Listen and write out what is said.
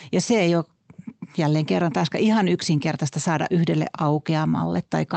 Ja se ei ole jälleen kerran taas ihan yksinkertaista saada yhdelle aukeamalle tai